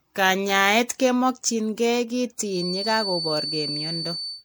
Kanyaeet kemokyinkee kiteen yekakoborkee miondo